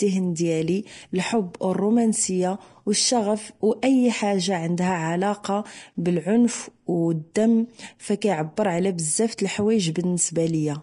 لذهن ديالي الحب و الرومانسية و الشغف و اي حاجة عندها علاقة بالعنف و الدم فكيعبر على بزاف تالحويج بالنسبة ليا